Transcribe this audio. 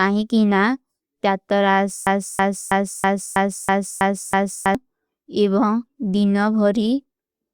କାହି କିନା ତ୍ଯାତରାସୀ ଏବଂ ଦିନା ଭରୀ